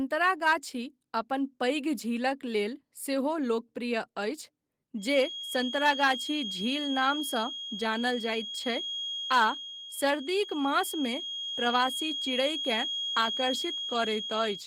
सन्तरागाछी अपन पैघ झीलक लेल सेहो लोकप्रिय अछि जे सन्तरागाछी झील नामसँ जानल जाइत छै आ सर्दीक मासमे प्रवासी चिड़ैकेँ आकर्षित करैत अछि।